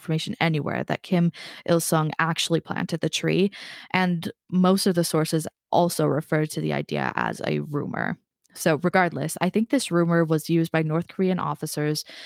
confirmation anywhere that Kim Il sung actually planted the tree. And most of the sources also refer to the idea as a rumor. So, regardless, I think this rumor was used by North Korean officers